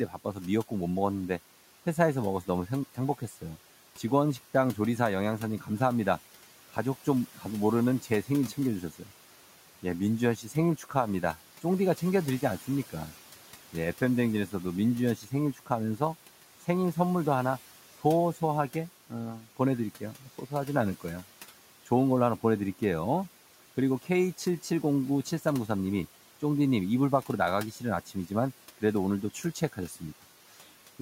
바빠서 미역국 못 먹었는데 회사에서 먹어서 너무 행복했어요. 직원 식당 조리사 영양사님 감사합니다. 가족 좀 가도 모르는 제 생일 챙겨주셨어요. 예, 민주현 씨 생일 축하합니다. 쫑디가 챙겨드리지 않습니까? 예, FM 댕진에서도 민주현 씨 생일 축하하면서 생일 선물도 하나 소소하게 어, 보내드릴게요. 뭐 소소하진 않을 거예요. 좋은 걸로 하나 보내드릴게요. 그리고 K77097393님이 쫑디님 이불 밖으로 나가기 싫은 아침이지만 그래도 오늘도 출첵하셨습니다.